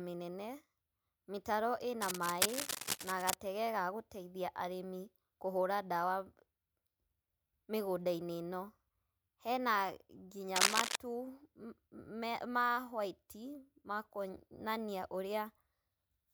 mĩnene, mĩtaro ĩna maĩ na gatege gagũteithia arĩmi kũhũra ndawa mĩgũndainĩ ĩno. Hena nginya matu ma huati makwonania ũrĩa